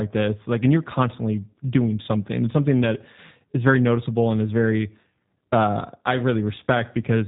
like this. Like, and you're constantly doing something. It's something that is very noticeable and is very, uh, I really respect because